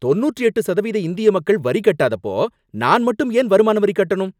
தொண்ணூற்று எட்டு சதவீத இந்திய மக்கள் வரி கட்டாதப்போ நான் மட்டும் ஏன் வருமான வரி கட்டணும்?